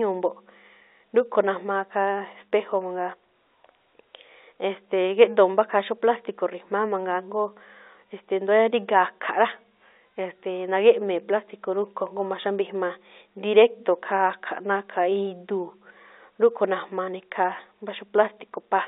mbo̱ꞌ. Rúꞌkho̱ najmaa khaa espejo mangaa. E̱ste̱e̱, géꞌdoo̱ mbá khaa xóo plástico ri̱jma̱á mangaa jngó, e̱ste̱e̱, ndóo yáá ríga̱a̱ a̱kha̱ꞌ rá, e̱ste̱e̱, nagéꞌmee̱ plástico rúꞌkho̱ jngóo xájmbijmaa directo khaa a̱kha̱ꞌ, ná khaa iduu̱. Rúꞌkho̱ najmaa ne̱ khaa mbá xóo plástico